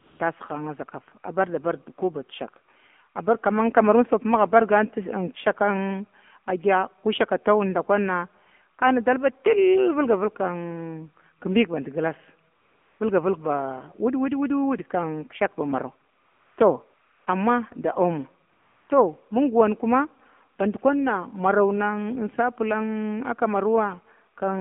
kaman sabula kamiruna magga bar dishaka anigaba anigalba til hilg kibiga band glas ba wid wawid kishakna to amma di omo mingwankuma badkunna maro sabula